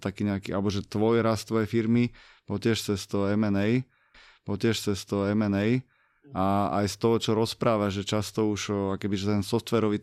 taký nejaký, alebo že tvoj rast tvojej firmy potiež cez to M&A a aj z toho, čo rozpráva, že často už uh, akéby, že ten softverový